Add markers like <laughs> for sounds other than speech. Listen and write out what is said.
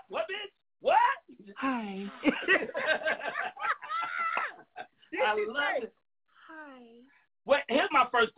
What, bitch? What? Hi. <laughs> I love say, it. Hi. Well, here's my first